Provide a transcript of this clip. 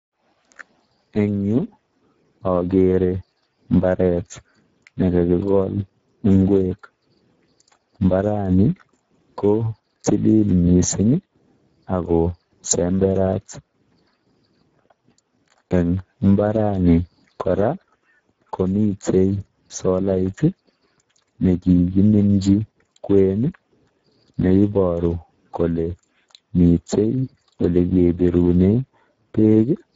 en yuu ogere mbareet negakigool ngweek, mbarani ko tilil mising iih ago semberaat, en imbarani kora komiten solait iih negekiminchi kween iih neiboru kole miten elekebirunen beek